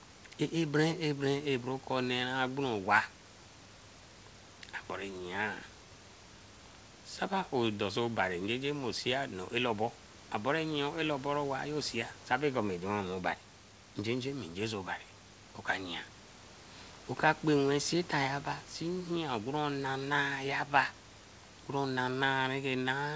ah bra ah bra konee wah agbon owa abonyoia soboku odoso obari jejemer seer mo ala obor abore yea alabor owayo seer sabekor juan obari, njenje njosen obari, oka yia oka kpenwe see eta yaba see yia ogunronana yaba okuronana ra